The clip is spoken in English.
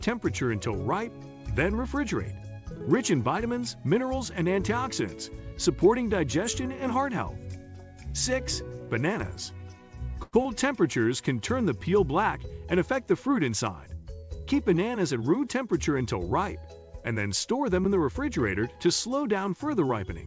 temperature until ripe, then refrigerate. Rich in vitamins, minerals, and antioxidants, supporting digestion and heart health. 6. Bananas. Cold temperatures can turn the peel black and affect the fruit inside. Keep bananas at room temperature until ripe, and then store them in the refrigerator to slow down further ripening.